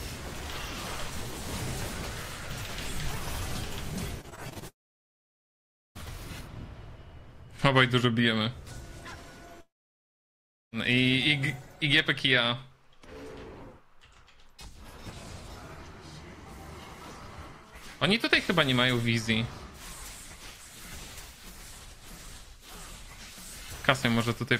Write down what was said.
Obaj dużo bijemy. ten, i, i, i Kia. Oni tutaj chyba nie mają wizji. Kasia może tutaj